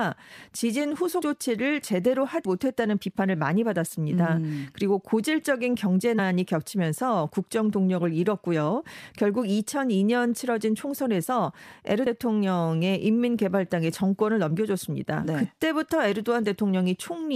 지진 후속 조치를 제대로 하지 못했다는 비판을 많이 받았습니다. 음. 그리고 고질적인 경제난이 겹치면서 국정 동력을 잃었고요. 결국 2002년 치러진 총선에서 에르도안 대통령의 인민개발당에 정권을 넘겨줬습니다. 네. 그때부터 에르도안 대통령이 총리,